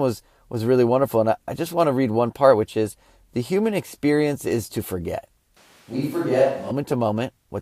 was was really wonderful. And I, I just want to read one part, which is the human experience is to forget. We forget moment to moment what's